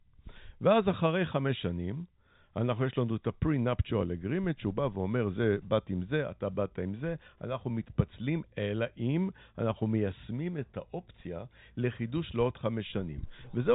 ואז אחרי חמש שנים, אנחנו, יש לנו את ה-pre-nuptual agreement, שהוא בא ואומר, זה, באת עם זה, אתה באת עם זה, אנחנו מתפצלים, אלא אם אנחנו מיישמים את האופציה לחידוש לעוד חמש שנים. וזה